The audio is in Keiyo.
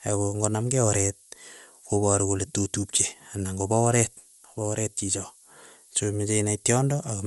Ako ngonamkei oret koparu kole totupche, anan kopa oret pa oret chichoo. Chomechei inai tiondo ako